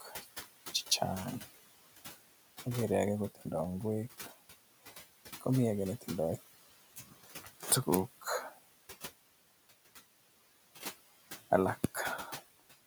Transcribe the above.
chechang. Agere age kotindoo ngwek komii age netindoi tuguk alak.